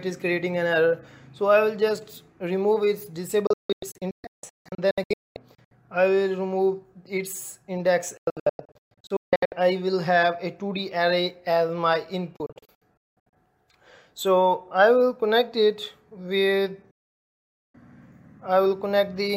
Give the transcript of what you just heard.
is creating an error so i will just remove its disable its index and then again i will remove its index as well so that i will have a 2d array as my input so i will connect it with i will connect the